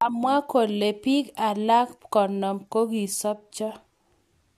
Kamwa kole bik alak 50 kokisobcho